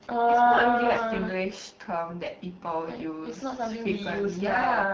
it's not really a Singlish term that people use frequently ya